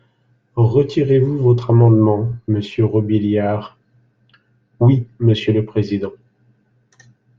Retirez-vous votre amendement, monsieur Robiliard ? Oui, monsieur le président.